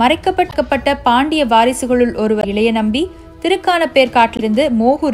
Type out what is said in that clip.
மறைக்கப்பட்டு வளர்க்கப்பட்ட பாண்டிய வாரிசுகளுள் ஒருவரான இளைய நம்பி திருக்கானப்பேர் காட்டில் இருந்து மோகூருக்கு